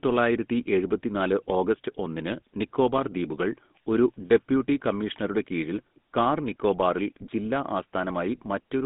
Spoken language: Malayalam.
തൊള്ളായിരത്തി എഴുപത്തിനാല് ഓഗസ്റ്റ് ഒന്നിന് നിക്കോബാർ ദ്വീപുകൾ ഒരു ഡെപ്യൂട്ടി കമ്മീഷണറുടെ കീഴിൽ കാർ നിക്കോബാറിൽ ജില്ലാ ആസ്ഥാനമായി മറ്റൊരു